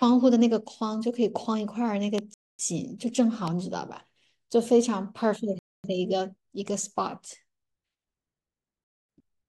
窗户的那个框就可以框一块儿那个景，就正好你知道吧，就非常 perfect 的一个一个 spot。